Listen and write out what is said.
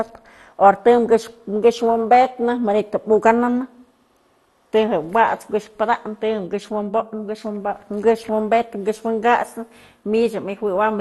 ora të këx wi'inpednë manytë je'e mukanë të je'e wat's këx pada'a të këx wi'inpodnë këx wi'inpednë wi'inkat'snë mich nëjuewam